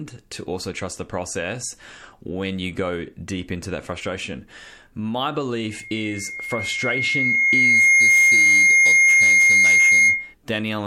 to also trust the process when you go deep into that frustration. My belief is frustration is the seed of transformation. Danielle